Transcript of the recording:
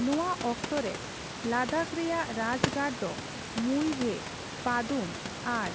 ᱱᱚᱣᱟ ᱚᱠᱛᱚ ᱨᱮ ᱞᱟᱫᱟᱠᱷ ᱨᱮᱭᱟᱜ ᱨᱟᱡᱜᱟᱲ ᱫᱚ ᱢᱩᱞᱵᱷᱮ, ᱯᱟᱫᱩᱢ ᱟᱨ